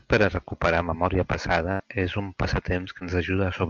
per a recuperar memòria passada és un passatemps que ens ajuda a